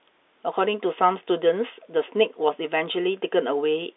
according to some students the snake was eventually taken away